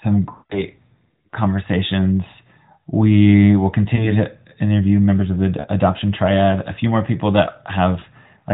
some great conversations. We will continue to interview members of the adoption triad, a few more people that have